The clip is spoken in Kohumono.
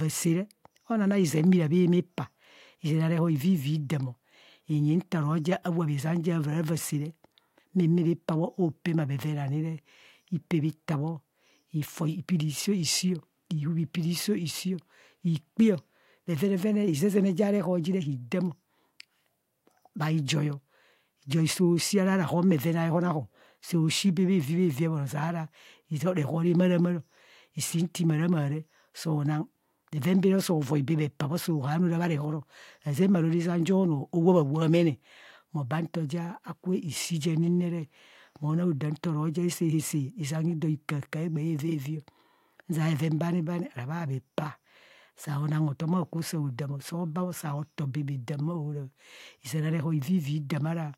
sa re, ananang izen inira mi paa. Izen a re ho hivivi dam ọ nyi nta raja awap izem ja ra ava sa re, mi humo ure pa bho opema bheven ani re ipebhitaba, ifai ipere hiso isio, ihub ipiri hiso ishi, ikpio, bhevenevene, izazene ja reho jire hidamọ maa ijoi so shi bee bhavi bhevi abhora azeara reho remarama ro, isin nti marama so nang bheven bha so voi bee saa bee pabho ara bhe ro ara bha rehoro hazeng bharo ara izam jo nọọ owap awap mene mo ban nto ja ikubho ishi ji ani re, monang odam nto roja asa ạ izam ido ikahakaha egbee evievi ọ nzai bheven baani baani ara bhakhepa. Sao nang hotom akwo sao dam o. Soo baa bho sao tọọ bạạ bha dam bha ahora. Izen a re ho hivivi dam o ara